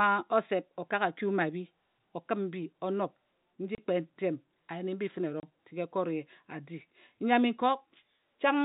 osep o kak aku mma bhi o kǝm mbi o nob nji kpe ntem a yeni mbi fǝne erong tik e kok ye a di. Nnyam i nkok chang